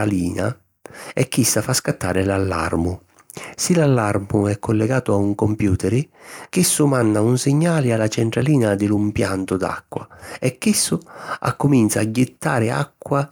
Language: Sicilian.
centralina e chissa fa scattari l’allarmu. Si l’allarmu è collegatu a un compiuteri, chissu manna un signali a la centralina di lu 'mpiantu d'acqua e chissu accuminza a jittari acqua